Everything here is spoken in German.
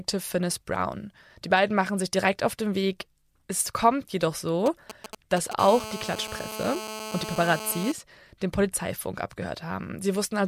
Finnis Brown. Die beiden machen sich direkt auf den Weg. Es kommt jedoch so, dass auch die Klatschpresse und die Paparazzis den Polizeifunk abgehört haben. Sie wussten also